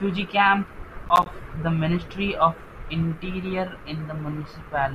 refugee camp of the Ministry of Interior in the municipality.